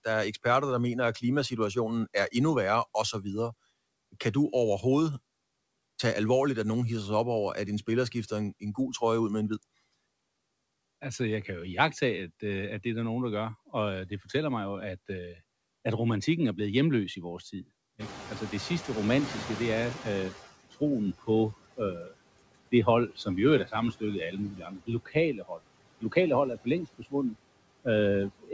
Der er eksperter, der mener, at klimasituationen er endnu værre osv. Kan du overhovedet tage alvorligt, at nogen hisser sig op over, at en spiller skifter en, en gul trøje ud med en hvid? Altså, jeg kan jo jagtage, at, øh, at det er der nogen, der gør. Og øh, det fortæller mig jo, at, at romantikken er blevet hjemløs i vores tid. Ikke? Altså, det sidste romantiske, det er øh, troen på... Øh, det hold, som i øvrigt er sammenstykket af alle mulige andre, det lokale hold. Det lokale hold er for længst forsvundet. Øh,